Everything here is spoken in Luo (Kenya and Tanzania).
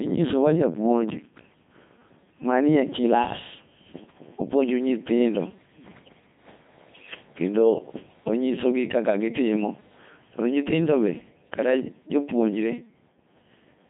Inyisowa japuonj, manie klass opuonjo nyiithindo, kendo onyisogi kaka gitimo to nyithindogie kata jopuonjre,